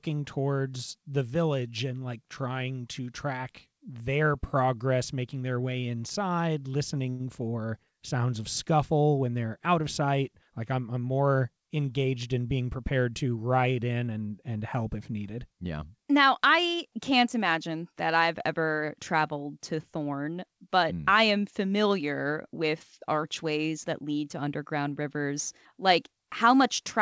towards the village and like trying to track their progress, making their way inside, listening for sounds of scuffle when they're out of sight. Like I'm, I'm more engaged in being prepared to ride in and and help if needed. Yeah. Now, I can't imagine that I've ever traveled to Thorn, but mm. I am familiar with archways that lead to underground rivers. Like how much